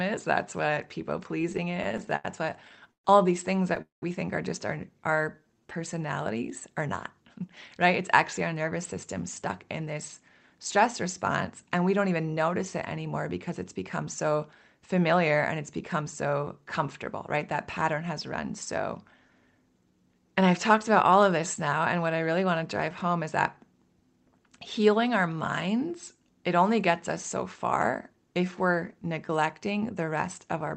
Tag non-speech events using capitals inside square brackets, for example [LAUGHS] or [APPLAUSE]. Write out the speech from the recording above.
is. That's what people pleasing is. That's what all these things that we think are just our, our personalities are not, [LAUGHS] right? It's actually our nervous system stuck in this stress response, and we don't even notice it anymore because it's become so familiar and it's become so comfortable, right? That pattern has run so. And I've talked about all of this now, and what I really want to drive home is that healing our minds, it only gets us so far if we're neglecting the rest of our